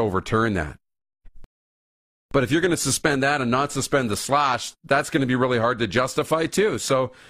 overturn that. But if you're going to suspend that and not suspend the slash, that's going to be really hard to justify too. So